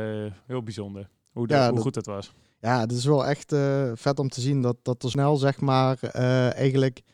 heel bijzonder. Hoe, hoe goed dat was ja, het is wel echt vet om te zien dat, dat er snel, zeg maar, eigenlijk